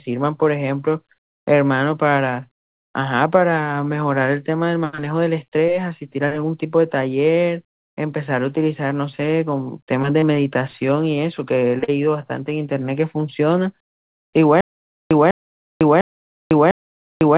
sirvan, por ejemplo, hermano, para, ajá, para mejorar el tema del manejo del estrés, asistir a algún tipo de taller, empezar a utilizar, no sé, con temas de meditación y eso, que he leído bastante en internet que funciona. Y bueno,